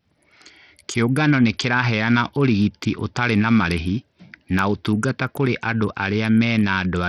Kĩungano nĩkĩraheana ũrigiti ũtarĩ na marĩhi na ũtungata kũrĩ andũ aria mena ndwari